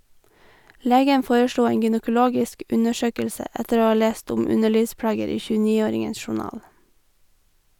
Legen foreslo en gynekologisk undersøkelse etter å ha lest om underlivsplager i 29-åringens journal.